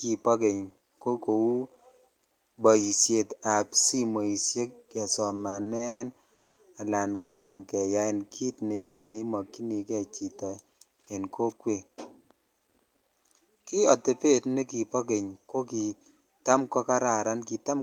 chekubo keny ko kou boishet kesomanen ala kenyaan kit nemoche chitoen kokwet ki atapet nekipo kenye ko kitam ko kararan kitam